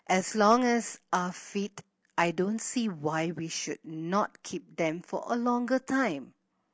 as long as are fit I don't see why we should not keep them for a longer time